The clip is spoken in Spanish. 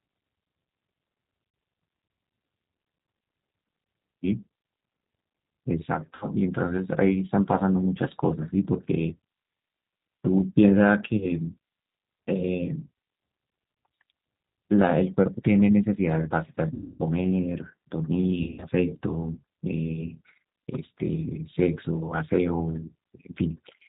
sí. Exacto, y entonces ahí están pasando muchas cosas, ¿sí? Porque tú piensas que eh, la, el cuerpo tiene necesidades básicas, Comer, dormir, afecto, eh, este, sexo, aseo, en fin.